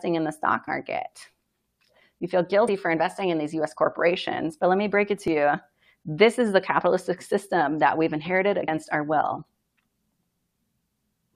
in the stock market. You feel guilty for investing in these US corporations, but let me break it to you. This is the capitalistic system that we've inherited against our will